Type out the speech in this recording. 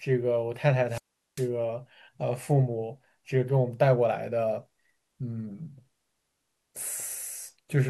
这个我太太个呃父母这个给我们带过来的，嗯。就是